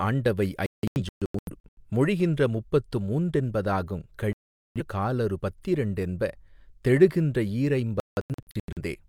ஆண்டவை ஐயைஞ்சு மூன்று மொழிகின்ற முப்பத்து மூன்றென்பதாகுங் காலறு பத்திரண்டென்ப தெழுகின்ற ஈரைம்பதெண்ணற்றிருந்தே.